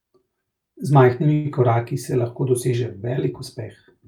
Z majhnimi koraki se lahko doseže velik uspeh ...